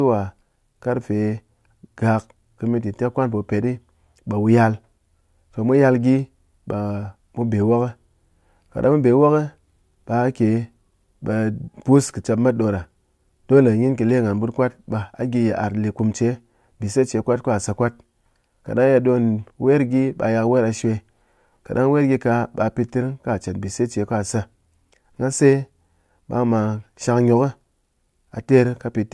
zuwa karfe gak kɨ minti tekwan po pet ɓe wuyal mwa yal gyi ɓe mu be wok kaɗang mu be wok ɓa ke ɓe pus ke chep met ɗoɗa dole nyin kɨ le ghán ɓut kwat ɓe a gyi yit'ar litkum che bise che kwat ko gha se kwat kàɗang yidon wer gyi ɓe gha yak wer gha shwe káɗang wer gyi ka ɓe gha pit tɨrng ka chet mbise che ko gha sa, gha se ɓang ɓa shang nyok a ter ka pi